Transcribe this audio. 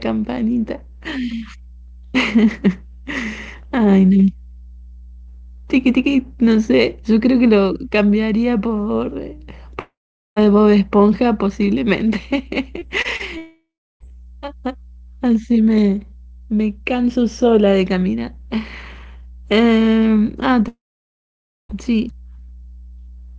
campanita. Ay, no. Tiki, tiki, no sé. Yo creo que lo cambiaría por, eh, por de Bob Esponja, posiblemente. Así me, me canso sola de caminar. Em, ah, te Sí.